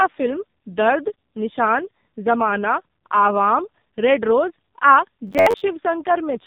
film Dard, Nishan, Zamana, Awam, red rose, आ जय शिवशङ्कर मे